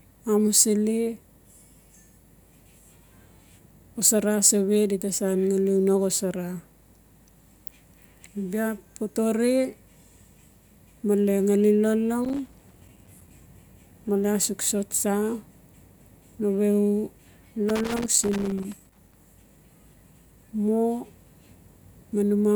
amusili xosara sawe dita san ngali una xosara. Bia totore male ngali lolong male asuk so tsa nawe lolong sin num no ma num